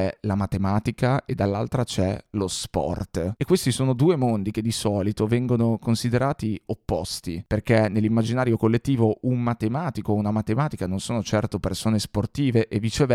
la matematica e dall'altra c'è lo sport. E questi sono due mondi che di solito vengono considerati opposti, perché nell'immaginario collettivo un matematico o una matematica non sono certo persone sportive e viceversa,